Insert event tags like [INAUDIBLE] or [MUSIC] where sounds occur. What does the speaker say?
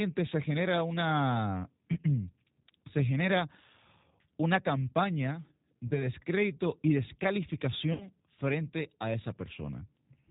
se genera una, [CLEARS THROAT] se genera una campaña de descrédito y descalificación frente a esa persona.